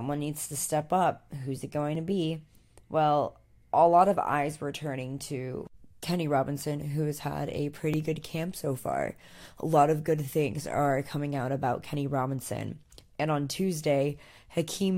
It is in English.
needs to step up. Who's it going to be? Well, a lot of eyes were turning to Kenny Robinson, who has had a pretty good camp so far. A lot of good things are coming out about Kenny Robinson. And on Tuesday, Hakeem